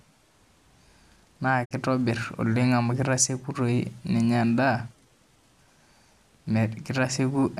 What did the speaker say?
na kitobirr amuu kitasiekuu